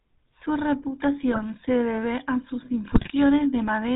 Su reputación se debe a sus infusiones de madera,